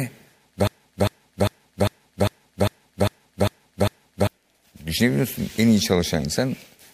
daha Düşünebiliyorsun en iyi çalışan insan